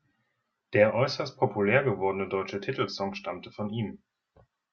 Der äußerst populär gewordene deutsche Titelsong stammte von ihm.